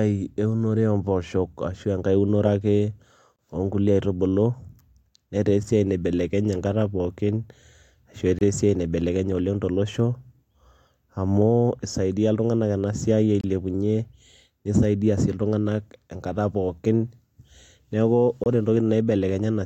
eunoto omposho ashu enkae unore ake onkulie aitubulu netaa esiai naibelekenye enkata pookin ashu eta esiai naibelekenye oleng tolosho amu isaidia ltunganak enasiai ailepunye nisaidia si ltunganak enkata pookin neaku ore entoki naibelekenya